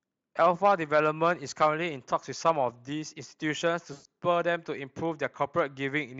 Alpha Development is currently in talks with some of these institutions to spur them to improve their corporate giving